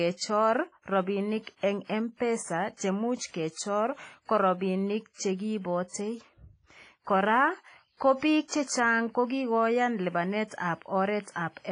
kechor robinik en MPESA che imuch kechor ko robinik che kiipote, koraa ko bik chechang kokikoyan lipanet aboret ab